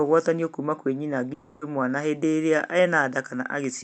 ũgwatanio kuma kwĩ nyina nginya mwana hĩndĩ ĩrĩa ena nda kana agĩciara.